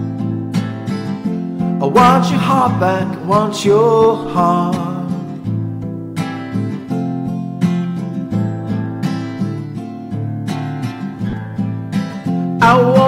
I want your heart back, want your heart. I